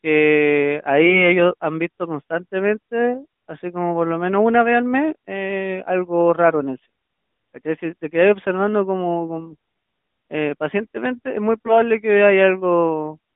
que ahí ellos han visto constantemente, así como por lo menos una vez al mes, eh, algo raro en el cielo. ¿cachai? Si te quedas observando como, como, eh, pacientemente, es muy probable que haya algo,